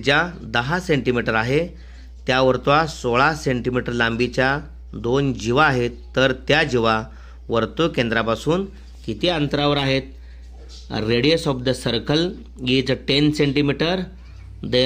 त्रिज्या दहा सेंटीमीटर आहे त्या वर्तुळा सोळा सेंटीमीटर लांबीच्या दोन जीवा आहेत तर त्या जीवा वर्तुळ केंद्रापासून किती अंतरावर आहेत radius of the circle is ten centimetre there